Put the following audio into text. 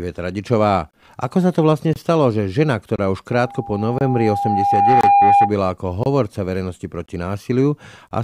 Iveta Radičová. Ako sa to vlastne stalo, že žena, ktorá už krátko po novembri 89 pôsobila ako hovorca verejnosti proti násiliu a